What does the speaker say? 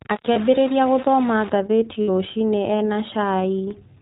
Akĩambĩrĩria gũthoma ngathĩti rũcinĩ e na cai.